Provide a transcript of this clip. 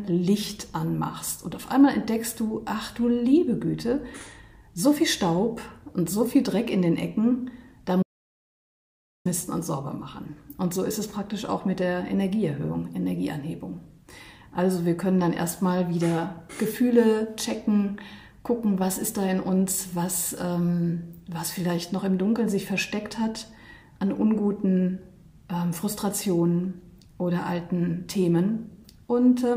Licht anmachst und auf einmal entdeckst du, ach du liebe Güte, so viel Staub und so viel Dreck in den Ecken, da muss ausmisten und sauber machen. Und so ist es praktisch auch mit der Energieerhöhung, Energieanhebung. Also wir können dann erstmal wieder Gefühle checken, gucken, was ist da in uns, was, ähm, was vielleicht noch im Dunkeln sich versteckt hat an unguten ähm, Frustrationen oder alten Themen. Und